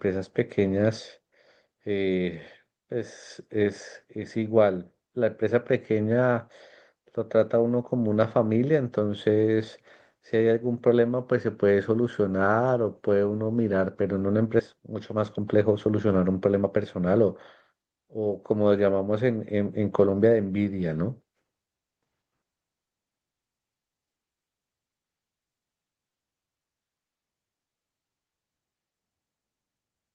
empresas pequeñas eh, pues, es, es igual. La empresa pequeña lo trata uno como una familia, entonces si hay algún problema pues se puede solucionar o puede uno mirar, pero en una empresa es mucho más complejo solucionar un problema personal o, o como lo llamamos en, en, en Colombia de envidia, ¿no?